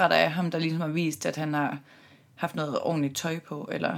af ham, der ligesom har vist, at han har haft noget ordentligt tøj på, eller